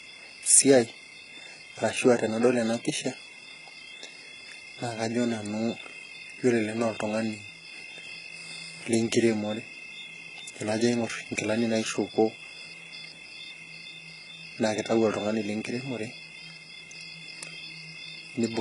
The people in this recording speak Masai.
siai, arashu tenadol ena pisha. naa iyiolo ele naa oltungani. lenkiremore. tenajo adol nkilani naishoopo naa kitau oltungani lenkiremore,